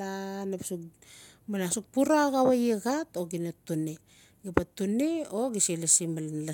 na baa suk pura axau iaa xat o gim na tuni gim baa tuni o gim se lasi